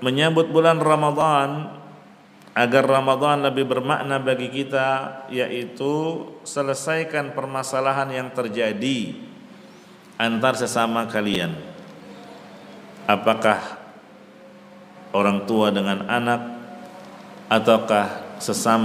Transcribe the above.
menyambut bulan Ramadan agar Ramadan lebih bermakna bagi kita yaitu selesaikan permasalahan yang terjadi antar sesama kalian. Apakah orang tua dengan anak ataukah sesama